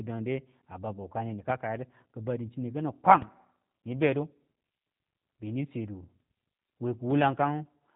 dangde a babu wani ka kayadu, ki badu chini kini kwang ni bedu beni swedu we ki wulang kangu